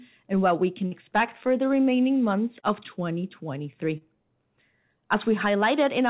and what we can expect for the remaining months of 2023. As we highlighted in